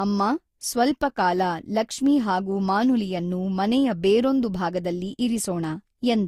ಅಮ್ಮಾ, ಸ್ವಲ್ಪ ಕಾಲ, ಲಕ್ಷ್ಮೀ ಹಾಗೂ ಮಾನುಲಿಯನ್ನು ಮನೆಯ ಬೇರೊಂದು ಭಾಗದಲ್ಲಿ ಇರಿಸೋಣ, ಎಂದ.